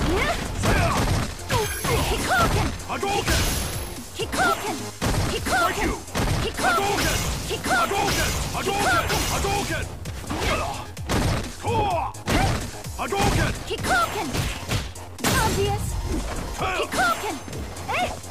Hadouken! Hadouken! Hadouken! Kikoken! Obvious! Kikoken!